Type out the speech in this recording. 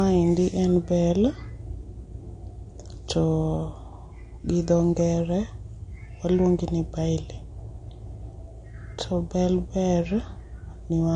Maendi en bel to gi dho ngere waluonge ni barley to bel ber niwach